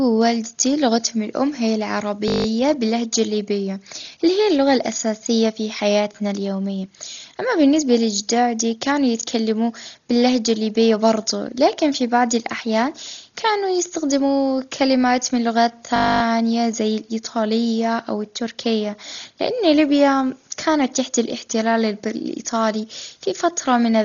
الأم متاع بوي وأمي وأجدادي هي اللغة العربية، اه لكن بلهجات محلية مختلفة زي المدن والقرى.